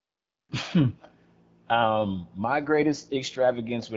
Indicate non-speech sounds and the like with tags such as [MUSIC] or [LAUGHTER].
[LAUGHS] um, my greatest extravagance would